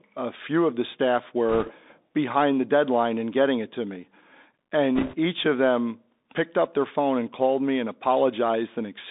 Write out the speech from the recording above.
a few of the staff were behind the deadline in getting it to me. And each of them picked up their phone and called me and apologized and